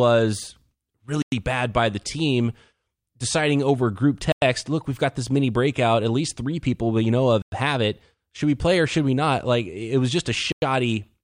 was really bad by the team deciding over group text look we've got this mini breakout at least three people we know of have it should we play or should we not like it was just a shoddy